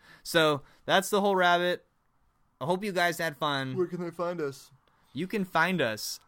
So that's the whole rabbit. I hope you guys had fun. Where can they find us? You can find us